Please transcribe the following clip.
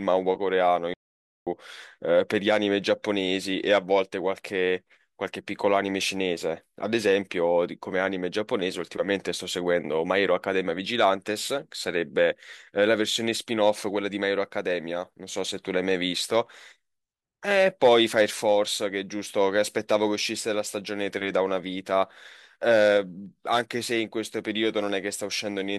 manhwa coreano, io eh, per gli anime giapponesi e a volte qualche, qualche piccolo anime cinese. Ad esempio, di- come anime giapponese, ultimamente sto seguendo My Hero Academia Vigilantes, che sarebbe eh, la versione spin-off, quella di My Hero Academia, non so se tu l'hai mai visto, E poi Fire Force, che è giusto, che aspettavo che uscisse la stagione 3 da una vita, Eh, anche se in questo periodo non è che sta uscendo niente